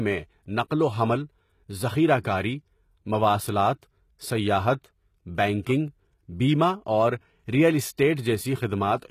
میں نقل و حمل، ذخیرہ کاری، مواصلات، سیاحت، بینکنگ، بیمہ اور رئیل اسٹیٹ جیسی خدمات